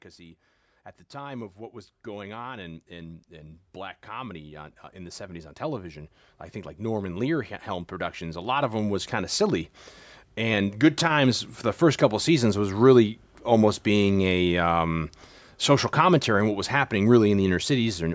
because he at the time of what was going on in in, in black comedy on, uh, in the 70s on television i think like norman lear helm productions a lot of them was kind of silly and good times for the first couple seasons was really almost being a um, social commentary on what was happening really in the inner cities or in,